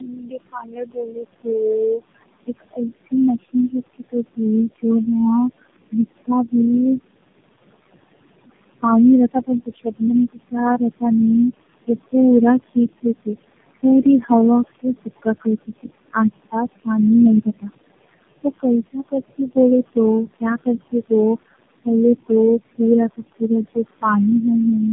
ہومیڈی فائر بولے تو ایک ایسی مشین رہتی، جو نا، جتنا بھی پانی رہتا پڑتا شبنم جیسا رہتا، وہ پورا کھینچ لیتی۔ پوری ہوا کو سکھا کر دیتی، آس پاس پانی نہیں رہتا۔ کیسا کرتی بولے تو، کیا کرتی وہ، پہلے تو پورا کا پورا جو پانی رہتا نا،